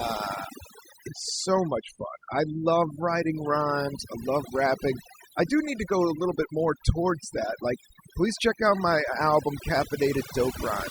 Uh, is so much fun. I love writing rhymes, I love rapping. I do need to go a little bit more towards that. Like, please check out my album Caffeinated Dope Rhymes.